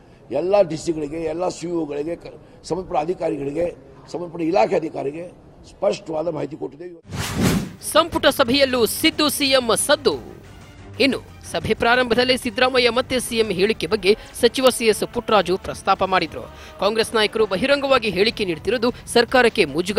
ಎಲ್ಲ ಡಿಸ್ಟಿಕ್ಗಳಿಗೆ ಎಲ್ಲ ಸಿ ಒಗಳಿಗೆ ಸಂಬಂಧಪಟ್ಟ ಅಧಿಕಾರಿಗಳಿಗೆ ಸಂಬಂಧಪಟ್ಟ ಇಲಾಖೆ ಅಧಿಕಾರಿಗೆ ಸ್ಪಷ್ಟವಾದ ಮಾಹಿತಿ ಕೊಟ್ಟಿದ್ದೇವೆ ಸಂಪುಟ ಸಭೆಯಲ್ಲೂ ಸಿದ್ದು ಸಿಎಂ ಸದ್ದು ಇನ್ನು ಸಭೆ ಪ್ರಾರಂಭದಲ್ಲಿ ಸಿದ್ದರಾಮಯ್ಯ ಮತ್ತೆ ಸಿಎಂ ಹೇಳಿಕೆ ಬಗ್ಗೆ ಸಚಿವ ಸಿಎಸ್ ಪುಟ್ಟರಾಜು ಪ್ರಸ್ತಾಪ ಮಾಡಿದ್ರು ಕಾಂಗ್ರೆಸ್ ನಾಯಕರು ಬಹಿರಂಗವಾಗಿ ಹೇಳಿಕೆ ನೀಡುತ್ತಿರುವುದು ಸರ್ಕಾರಕ್ಕೆ ಮುಜುಗರ